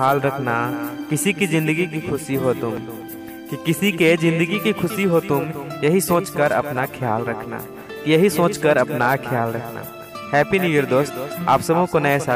संभाल रखना किसी की जिंदगी की खुशी हो तुम कि किसी के जिंदगी की खुशी हो तुम यही सोचकर अपना ख्याल रखना यही सोचकर अपना ख्याल रखना हैप्पी न्यू ईयर दोस्त आप सबों को नए साल